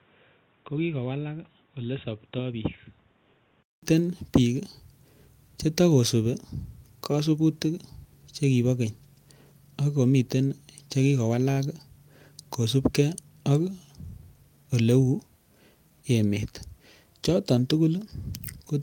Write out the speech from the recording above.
ko ki kowalak Ole soptoi bik miten bik Che ta kosubi kasubutik Che kibo keny ak komiten Che ki kowalak kosubge ak oleu emet choton tugul kot